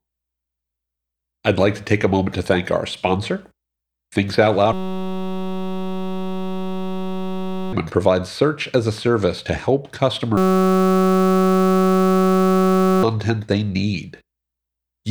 I'd like to take a moment to thank our sponsor, Thinks Out Loud Segment provides search as a service to help customers content they need.